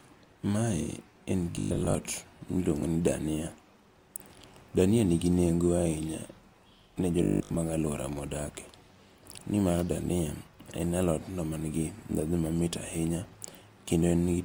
Mae en kit alot miluongo ni dania. Dania nigi nengo ahinya ne jodak mag aluora ma wadakie, Nimar dania en alot no man gi dhadho mamit ahinya kendo en got